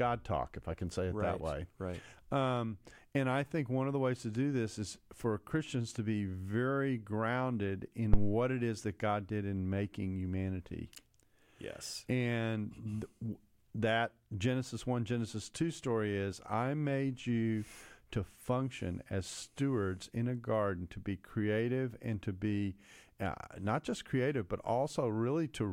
God talk, if I can say it right, that way. Right. Um, and I think one of the ways to do this is for Christians to be very grounded in what it is that God did in making humanity. Yes. And th- that Genesis 1, Genesis 2 story is I made you to function as stewards in a garden, to be creative and to be uh, not just creative, but also really to